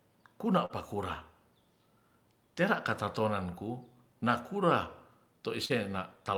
puna pakura tera katatonanku nakura to ise na'